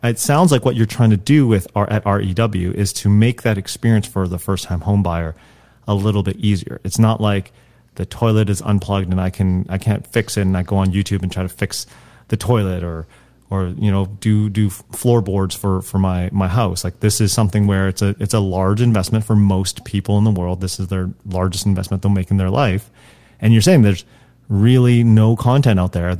it sounds like what you're trying to do with our at REW is to make that experience for the first time home buyer a little bit easier. It's not like the toilet is unplugged and I can I can't fix it and I go on YouTube and try to fix the toilet or or you know do do floorboards for for my my house. Like this is something where it's a it's a large investment for most people in the world. This is their largest investment they'll make in their life. And you're saying there's really no content out there